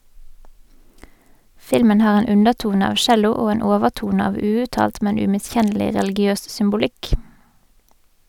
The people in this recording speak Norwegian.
Filmen har en undertone av cello og en overtone av uuttalt, men umiskjennelig religiøs symbolikk.